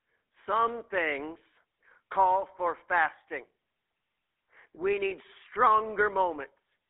Some things call for fasting. We need stronger moments,